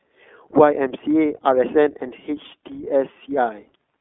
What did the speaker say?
Y M C A R S N and H T S C I